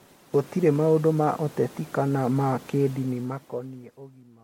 Gũtirĩ maũndũ ma ũteti kana ma kĩĩndini makoniĩ ũgima